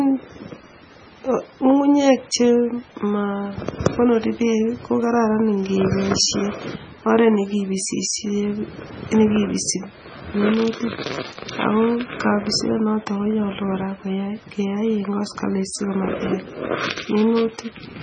ng'ung'unyek chemakonori bek ko kararan ngeboishe oret nekibisi minutik ako kabiset notok konyalu keyai koskoleny